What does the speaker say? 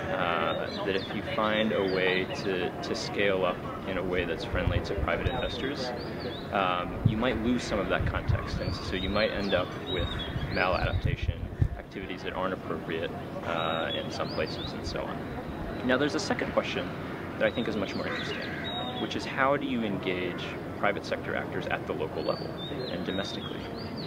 uh, that if you find a way to, to scale up in a way that's friendly to private investors, um, you might lose some of that context. And so you might end up with maladaptation, activities that aren't appropriate uh, in some places and so on. Now there's a second question that I think is much more interesting, which is how do you engage private sector actors at the local level and domestically.